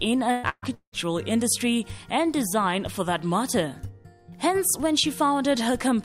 in an architectural industry and design for that matter. Hence, when she founded her company,